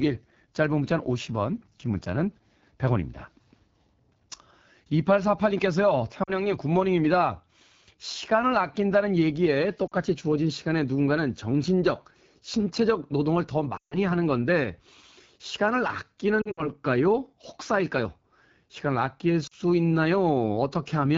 짧은 문자는 50원, 긴 문자는 100원입니다. 2848님께서요, 태훈 굿모닝입니다. 시간을 아낀다는 얘기에 똑같이 주어진 시간에 누군가는 정신적, 신체적 노동을 더 많이 하는 건데, 시간을 아끼는 걸까요? 혹사일까요? 시간을 아낄 수 있나요? 어떻게